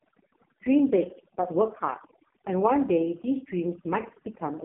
dream big but work hard and one day these dreams might become a